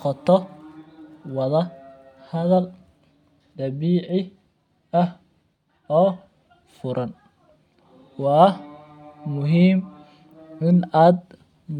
unoqoto wadha hadal dabici ah oo furan waa muhiim In aad